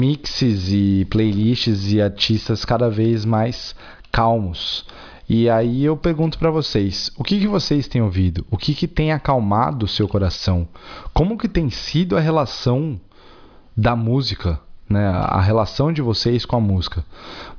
mixes e playlists e artistas cada vez mais calmos. E aí eu pergunto para vocês, o que, que vocês têm ouvido? O que, que tem acalmado o seu coração? Como que tem sido a relação da música, né? A relação de vocês com a música.